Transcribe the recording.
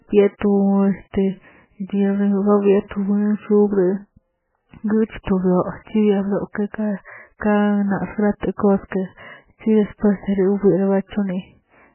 to este torerebianto ansobre guch to bew yuya bdokeꞌ ka- ka nasgrate broskə chi después de wbiera bachone